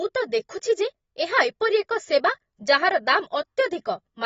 ତ ଦେଖୁଛି ଯେ ଏହା ଏପରି ଏକ ସେବା ଯାହାର ଦାମ୍ ଅତ୍ୟଧିକ